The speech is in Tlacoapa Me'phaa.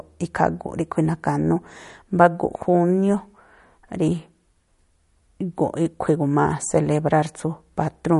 ikhaa gu̱nꞌ ríꞌkhui̱ na̱ka̱nú mbá gu̱nꞌ júniú rí gu̱nꞌ ríꞌkhui̱ igu̱maa selebrár tsú patrúu̱n